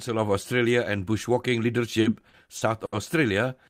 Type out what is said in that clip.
of Australia and Bushwalking Leadership South Australia